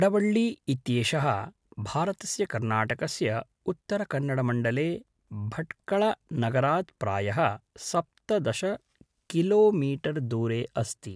हडवळ्ळि इत्येषः भारतस्य कर्णाटकस्य उत्तरकन्नडमण्डले भट्कळनगरात् प्रायः सप्तदश किलोमीटर् दूरे अस्ति